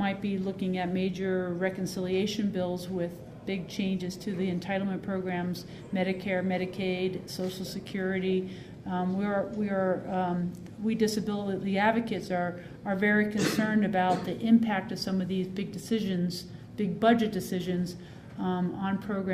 might be looking at major reconciliation bills with big changes to the entitlement programs Medicare, Medicaid, Social Security. Um, we are, we, are, um, we disability advocates are, are very concerned about the impact of some of these big decisions, big budget decisions, um, on programs